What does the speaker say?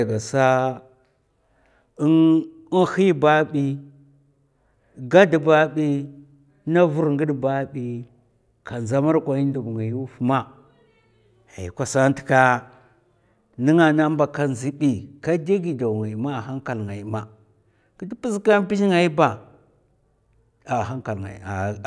gasa nhi ba bi, gad ba bi, na vr ngèd ba bi, ka ndza madok nduv ngaya wuf ma ai kwasa ntka. nènga na ka'mba ka ndzi bi, kè dè gidaw ngay ma a hankal ngay ma. kda mpzè ka mpzè ngay ba a hankal